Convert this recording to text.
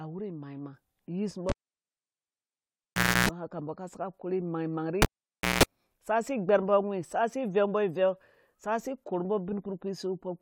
awurhu imangmang uyismbɔ do haka mbɔ ka saka korhi imangmang niiya ska si ghber mbɔ awhi sak s veu mbɔ iveu. saka si korhu mbɔ ubin kpurkpii. si wu kpo